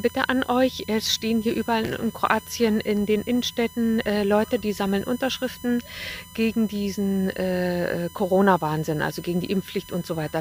Bitte an euch. Es stehen hier überall in Kroatien in den Innenstädten äh, Leute, die sammeln Unterschriften gegen diesen äh, äh Corona-Wahnsinn, also gegen die Impfpflicht und so weiter.